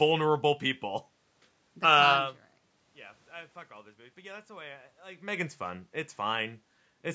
vulnerable people. The um, Conjuring. yeah, I uh, fuck all this movie, but yeah, that's the way. I, like Megan's fun. It's fine. It's